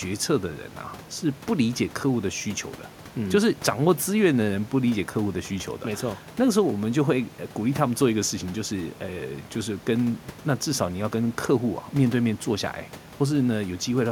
决策的人啊是不理解客户的需求的，嗯，就是掌握资源的人不理解客户的需求的。没错。那个时候我们就会鼓励他们做一个事情，就是呃，就是跟那至少你要跟客户啊面对面坐下来。或是呢，有机会的